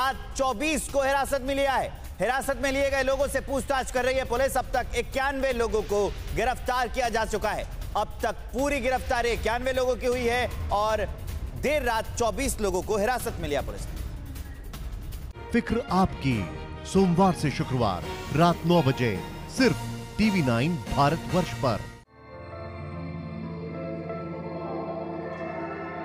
रात 24 को हिरासत में लिया है हिरासत में लिए गए लोगों से पूछताछ कर रही है पुलिस अब तक इक्यानवे लोगों को गिरफ्तार किया जा चुका है अब तक पूरी गिरफ्तारी इक्यानवे लोगों की हुई है और देर रात 24 लोगों को हिरासत में लिया पुलिस ने फिक्र आपकी सोमवार से शुक्रवार रात नौ बजे सिर्फ टीवी नाइन भारत वर्ष पर